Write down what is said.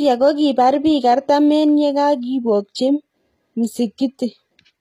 Syria:Kakipar piik 40 eng yekakipokchi msikiti